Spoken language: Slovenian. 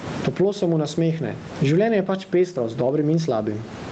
Toplo se mu nasmehne: "Življenje je pač pestro z dobrim in slabim.